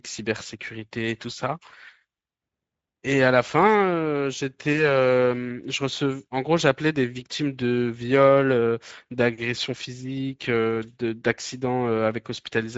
cybersécurité, tout ça. Et à la fin, euh, j'étais, euh, je recevais, en gros, j'appelais des victimes de viols, euh, d'agressions physiques, euh, de- d'accidents euh, avec hospitalisation,